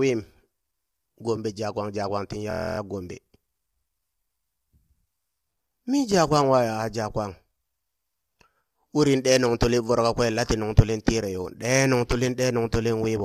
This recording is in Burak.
wim gombe jakwang jakwang tin yak gombe mi jakwang waya? a jakwang, urin ɗe nuŋ tuli voro kakwe lati nuŋ tuli tire yo ɗe nuŋ tuli ɗe nuŋ tuli wiɓo